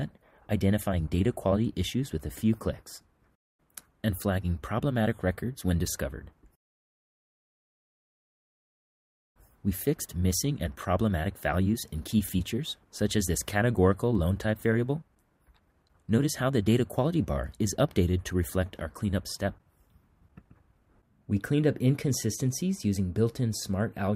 identifying data quality issues with a few clicks, and flagging problematic records when discovered. We fixed missing and problematic values in key features, such as this categorical loan type variable. Notice how the data quality bar is updated to reflect our cleanup step we cleaned up inconsistencies using built-in smart